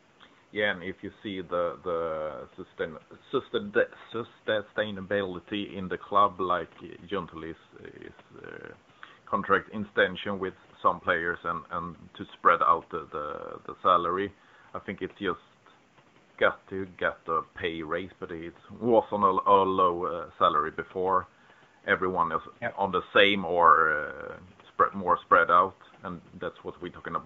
yeah, and if you see the the sustain, sustain sustainability in the club, like uh, Giuntoli's uh, is uh, contract extension with some players, and and to spread out the the, the salary, I think it's just got to get a pay raise, but it was on a, a low uh, salary before. Everyone is yep. on the same or uh, spread more spread out, and that's what we're talking